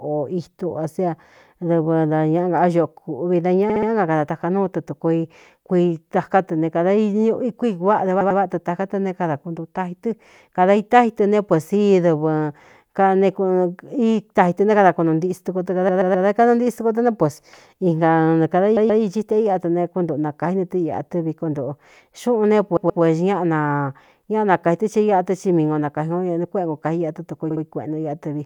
itu aséa dɨvɨ dañaꞌa ngaꞌá ñoꞌo kūꞌvi da ñaꞌá nka kanataka núu tɨ tɨkoo i kui taká tɨ ne kāda ñꞌ kuikváꞌa de váꞌa tɨ tāká tɨ ne kada kuntu tai tɨ kadā itá i tɨ ne pues i dɨvɨ taitɨ né kada kunu ntisi tɨ ko tɨ kāda kadantisi tɨ ko tɨ ná pus ingane kadā īchí te íꞌa tɨ ne kúntuꞌu nakaí ne tɨ iꞌa tɨ́ vi kontōꞌo xúꞌūn ne puēs ñaꞌa nañáꞌa nakāji tɨ che iꞌa tɨ́ hí mii n o nakaji kó né kuéꞌe koo kai iꞌa tɨ tukoo i kueꞌntu íꞌa tɨ vi